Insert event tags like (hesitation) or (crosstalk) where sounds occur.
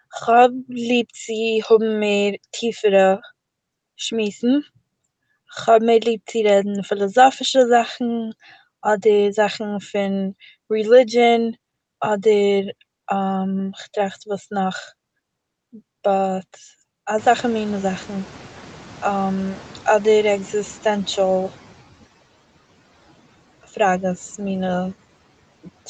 איך האב ליב צו האבן מער טיעפערע שמועסן, איך האב מער ליב צו רעדן פילאסאפישע זאכן, אדער זאכן פון רילידזשען, אדער (hesitation) איך טראכט וואס נאך, באט, אזעלכע מיני זאכן, (hesitation) אדער עקזיסטענשאל פראגעס מיני